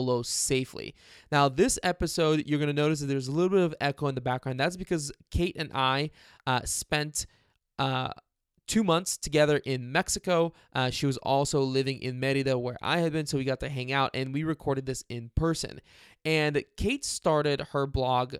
safely. Now, this episode, you're going to notice that there's a little bit of echo in the background. That's because Kate and I uh, spent uh, two months together in Mexico. Uh, she was also living in Merida, where I had been, so we got to hang out and we recorded this in person. And Kate started her blog,